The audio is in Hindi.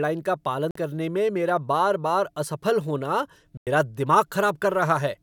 का पालन करने में मेरा बार बार असफल होना मेरा दिमाग खराब कर रहा है।